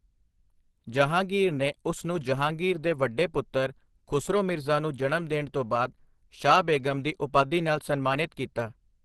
ਜਹਾਂਗੀਰ ਨੇ ਉਸ ਨੂੰ ਜਹਾਂਗੀਰ ਦੇ ਵੱਡੇ ਪੁੱਤਰ ਖੁਸਰੋ ਮਿਰਜ਼ਾ ਨੂੰ ਜਨਮ ਦੇਣ ਤੋਂ ਬਾਅਦ ਸ਼ਾਹ ਬੇਗਮ ਦੀ ਉਪਾਧੀ ਨਾਲ ਸਨਮਾਨਿਤ ਕੀਤਾ।